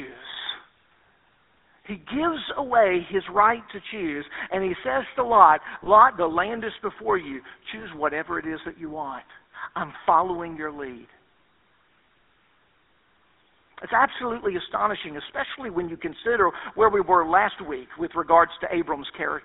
choose. He gives away his right to choose, and he says to Lot, Lot, the land is before you. Choose whatever it is that you want. I'm following your lead. It's absolutely astonishing, especially when you consider where we were last week with regards to Abram's character.